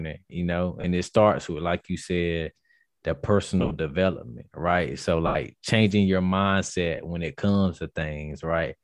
you know, and it starts with like you said that personal development, right? So like changing your mindset when it comes to things, right?